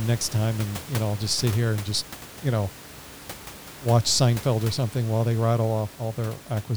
next time and you know, I'll just sit here and just, you know, watch Seinfeld or something while they rattle off all their